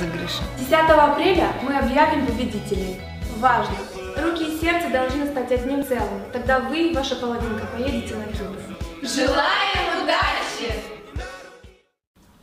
розыгрыша. 10 апреля мы объявим победителей. Важно! Руки и сердце должны стать одним целым. Тогда вы и ваша половинка поедете на Кипр. Желаю!